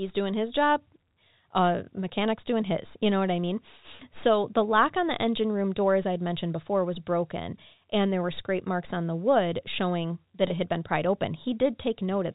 he's doing his job, uh, mechanic's doing his. You know what I mean? So the lock on the engine room door, as I'd mentioned before, was broken, and there were scrape marks on the wood showing that it had been pried open. He did take note of